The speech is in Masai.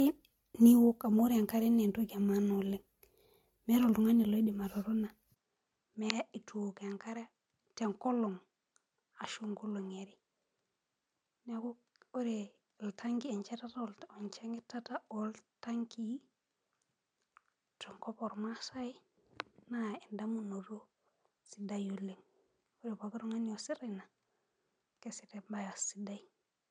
neeku oree enchetata oo elntangiii tenkop naa endotoxin sidai